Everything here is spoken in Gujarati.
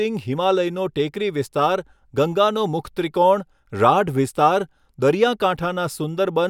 હિમાલયનો ટેકરી વિસ્તાર, ગંગાનો મુખત્રિકોણ, રાઢ વિસ્તાર, દરિયાકાંઠાના સુંદરબન